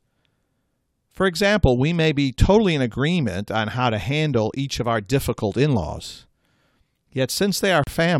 For example, we may be totally in agreement on how to handle each of our difficult in laws. Yet, since they are